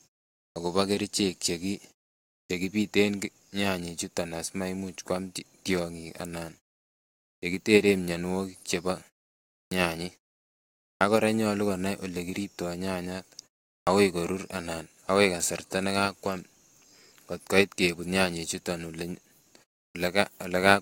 agobo kercheek chekibiteen nyanyek chutoon asimamuuch koyaam tiangik, chekiteren mianwagik che bo nyanyiik ago kora nyaluu konai olekiriptoi nyanyiik agoi koruria. agoi kasarta nekakwaam koot koit kebuut nyanyek chutoon ole